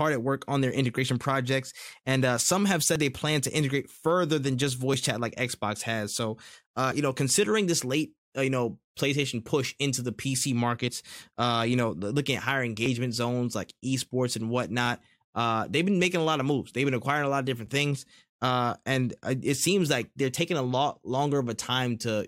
hard at work on their integration projects, and uh, some have said they plan to integrate further than just voice chat like Xbox has. So, uh, you know, considering this late, uh, you know, PlayStation push into the PC markets, uh, you know, looking at higher engagement zones like esports and whatnot. Uh, they've been making a lot of moves. They've been acquiring a lot of different things. Uh, and uh, it seems like they're taking a lot longer of a time to